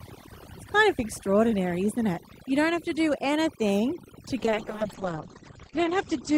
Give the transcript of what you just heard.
It's kind of extraordinary, isn't it? You don't have to do anything to get God's love. You don't have to